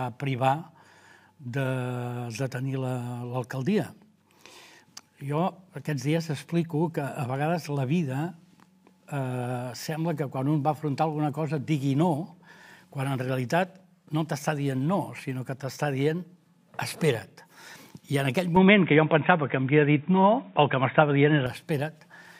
privar de, de tenir l'alcaldia. La, jo aquests dies explico que a vegades la vida eh, sembla que quan un va afrontar alguna cosa et digui no, quan en realitat no t'està dient no, sinó que t'està dient espera't. I en aquell moment que jo em pensava que em havia dit no, el que m'estava dient era espera't.